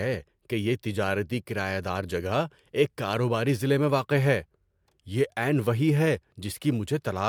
ہے کہ یہ تجارتی کرایہ دار جگہ ایک کاروباری ضلع میں واقع ہے۔ یہ عین وہی ہے جس کی مجھے تلاش